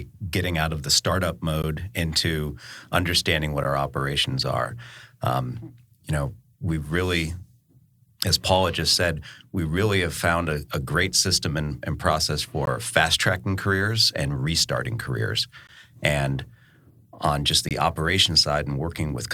getting out of the startup mode into understanding what our operations are um, you know, we really, as Paula just said, we really have found a, a great system and, and process for fast tracking careers and restarting careers. And on just the operation side and working with